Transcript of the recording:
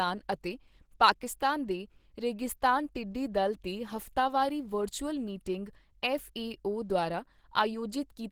Iran ਅਤੇ ਪਾਕਿਸਤਾਨ ਦੇ ਰੇਗਿਸਤਾਨ ਟਿੱਡੀਦਲ ਤੇ ਹਫਤਾਵਾਰੀ ਵਰਚੁਅਲ ਮੀਟਿੰਗ ਐੱਫਏਓ ਦੁਆਰਾ ਆਯੋਜਿਤ